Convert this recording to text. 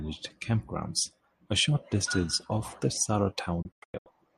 managed campgrounds a short distance off the Sauratown Trail.